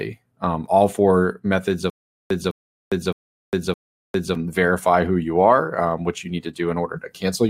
um, all four methods of um, verify who you are, um, which you need to do in order to cancel